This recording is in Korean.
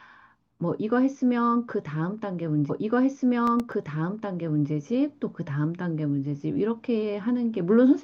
뭐 이거 했으면 그 다음 단계 문제집, 또 그 다음 단계 문제집, 이렇게 하는 게, 물론